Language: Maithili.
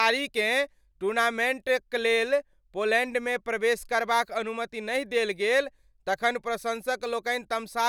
खिलाड़ीकेँ टूर्नामेंटक लेल पोलैंडमे प्रवेश करबाक अनुमति नहि देल गेल तखन प्रशंसकलोकनि तमसा